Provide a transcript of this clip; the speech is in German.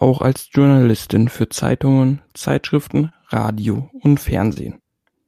auch als Journalistin für Zeitungen, Zeitschriften, Radio und Fernsehen.